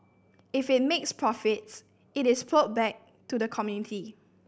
if it makes profits it is ploughed back to the community